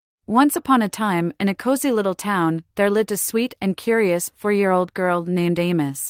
Once upon a time, in a cozy little town, there lived a sweet and curious 4-year-old girl named Amos.